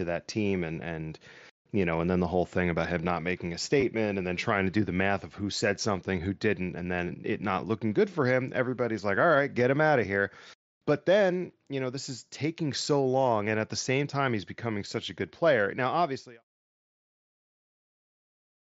that team and and you know, and then the whole thing about him not making a statement and then trying to do the math of who said something, who didn't, and then it not looking good for him, everybody's like, all right, get him out of here. But then, you know, this is taking so long. And at the same time, he's becoming such a good player. Now, obviously, I'll, I'll be clear if this report comes out,